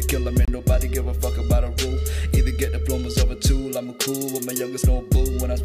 kill him, ain't nobody give a fuck about a rule Either get diplomas or a tool, I'm a cool with my youngest no boo When I'm